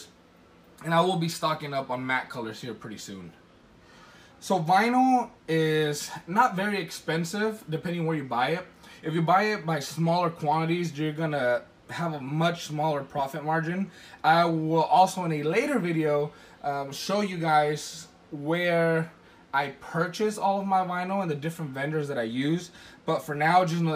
And I will be stocking up on matte colors here pretty soon. So vinyl is not very expensive depending where you buy it. If you buy it by smaller quantities, you're gonna have a much smaller profit margin. I will also in a later video um, show you guys where I purchase all of my vinyl and the different vendors that I use. But for now, just know